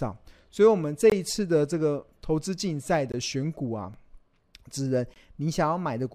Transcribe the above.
绍。所以，我们这一次的这个投资竞赛的选股啊，只能你想要买的股